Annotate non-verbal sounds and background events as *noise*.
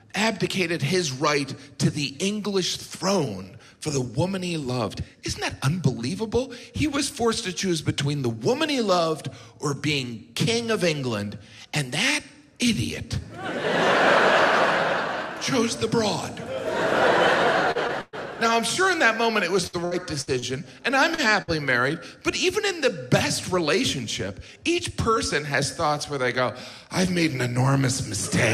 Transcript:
abdicated his right to the English throne for the woman he loved. Isn't that unbelievable? He was forced to choose between the woman he loved or being king of England, and that idiot *laughs* chose the broad. Now, I'm sure in that moment it was the right decision, and I'm happily married, but even in the best relationship, each person has thoughts where they go, I've made an enormous mistake.